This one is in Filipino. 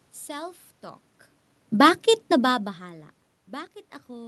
Self-talk. Bakit nababahala? Bakit ako